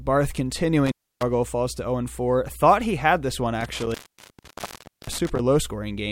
Barth continuing struggle, falls to 0 4. Thought he had this one low scoring game.